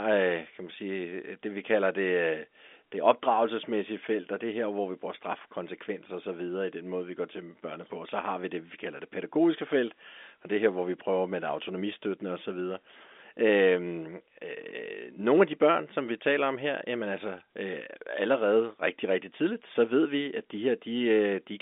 øh, kan man sige, det vi kalder det, øh, det opdragelsesmæssige felt, og det her, hvor vi bruger straf, konsekvenser og så videre i den måde, vi går til børnene på, og så har vi det, vi kalder det pædagogiske felt, og det her, hvor vi prøver med det autonomistøttende og så videre. Øhm, øh, nogle af de børn, som vi taler om her, jamen altså, øh, allerede rigtig, rigtig tidligt, så ved vi, at de her, de, øh, de er